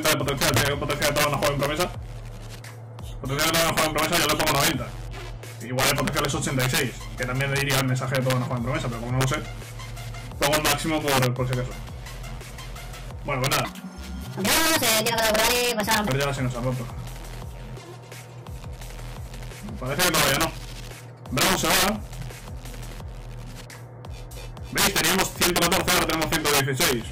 de potencial. Tiene potencial de toda una joven promesa. Potencial de toda una en promesa yo le pongo 90. Igual el potencial es 86, que también le diría el mensaje de toda una en promesa, pero como no lo sé, pongo el máximo por, por si acaso. Bueno, pues nada. Continuamos, eh, entiendo que lo de Guribali pues se va a romper ya si se ha roto. Parece que todavía no. Brown se va. ¿Veis? Teníamos 114, ahora tenemos 116.